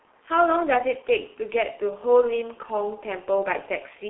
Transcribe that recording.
how long does it take to get to Ho Lim Kong Temple by taxi